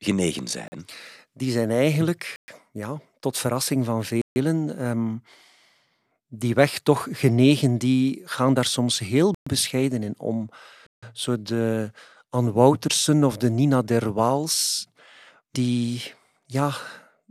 genegen zijn? Die zijn eigenlijk, ja, tot verrassing van velen, ehm, die weg toch genegen. Die gaan daar soms heel bescheiden in om. Zo de Anne Woutersen of de Nina Derwaals, die ja,